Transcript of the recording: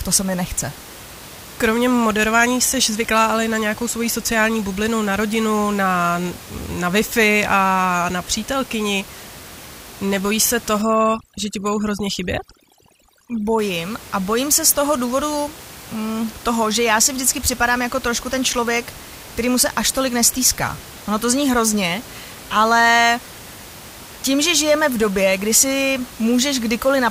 to se mi nechce. Kromě moderování jsi zvyklá ale na nějakou svoji sociální bublinu, na rodinu, na, na Wi-Fi a na přítelkyni. Nebojí se toho, že ti budou hrozně chybět? Bojím a bojím se z toho důvodu mm, toho, že já si vždycky připadám jako trošku ten člověk, který mu se až tolik nestýská. Ono to zní hrozně, ale tím, že žijeme v době, kdy si můžeš kdykoliv